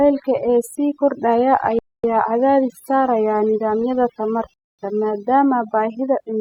kulaylka ee sii kordhaya ayaa cadaadis saaraya nidaamyada tamarta, maadaama baahida